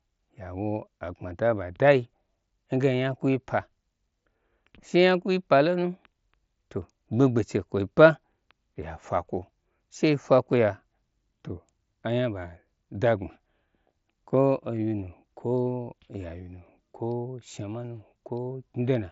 yawo agbmada ɓa dayi nge onya kwuyi pa shenya kwuyi palonu to gbegbe che kwoi paya fwa kwo shei fwa kwo ya anya ɓa dagbma kwo owyi nu kwo ya wyi nu kwo shnamanu kwo knyi dona